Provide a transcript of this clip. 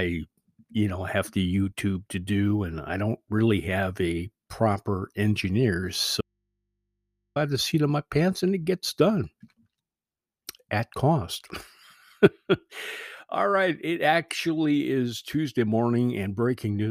I, you know, have to YouTube to do, and I don't really have a proper engineer, so by the seat of my pants, and it gets done at cost. All right. It actually is Tuesday morning, and breaking news